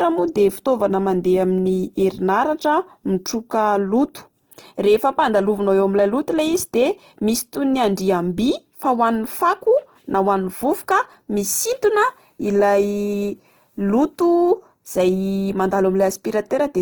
moa de fitaovana mandeha amin'ny herin'aratra mitroka loto. Rehefa ampandalovinao eo amin'ilay loto ilay izy de misy toy ny andriam-by fa hoan'ny fako na hoan'ny vovoka misintona ilay loto izay mandalo eo amin'ilay aspiratera de